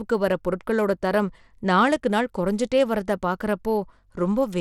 வர்ற பொருட்களோட தரம் நாளுக்கு நாள் குறைஞ்சுட்டே வர்றத பார்க்கறப்போ ரொம்ப